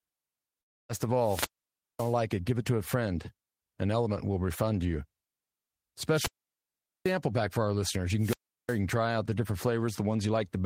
best of like it, give it to a friend. An LMNT will refund you. Special sample pack for our listeners. You can try out the different flavors, the ones you like the